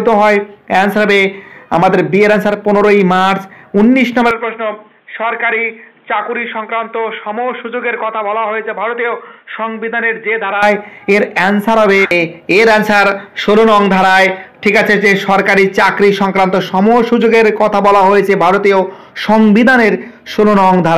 হয় অ্যান্সার হবে আমাদের বিয়ের অ্যান্সার পনেরোই মার্চ উনিশ নম্বরের প্রশ্ন সরকারি চাকুরি সংক্রান্ত সম সুযোগের কথা বলা হয়েছে ভারতীয় সংবিধানের যে ধারায় এর অ্যান্সার হবে এর অ্যান্সার ষোলো নং ধারায় ঠিক আছে যে সরকারি চাকরি সংক্রান্ত সম সুযোগের কথা বলা হয়েছে ভারতীয় সংবিধানের ষোলো নং